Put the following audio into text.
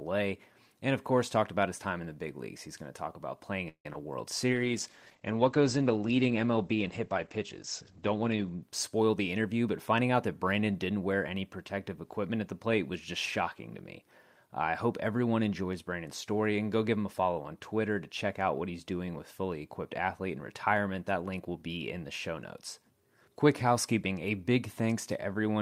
A, and of course, talked about his time in the big leagues. He's going to talk about playing in a World Series and what goes into leading MLB and hit by pitches. Don't want to spoil the interview, but finding out that Brandon didn't wear any protective equipment at the plate was just shocking to me. I hope everyone enjoys Brandon's story and go give him a follow on Twitter to check out what he's doing with Fully Equipped Athlete in Retirement. That link will be in the show notes. Quick housekeeping a big thanks to everyone